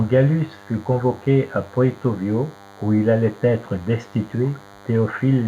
Gallus fut convoqué à Poetovio où il allait être destitué, Théophile